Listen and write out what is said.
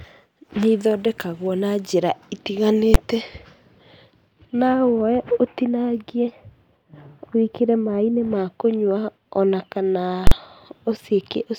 Nĩithondekagwo na njĩra itiganĩte. No woye ũtinangie wĩkĩre maĩnĩ ma kũnywa ona kana